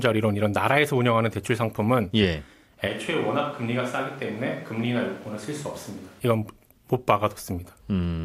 보금자리론 이런 나라에서 운영하는 대출 상품은 예. 애초에 워낙 금리가 싸기 때문에 금리나 요구권을 쓸 수 없습니다. 이건 못 박아뒀습니다.